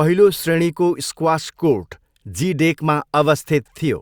पहिलो श्रेणीको squash court G डेकमा अवस्थित थियो।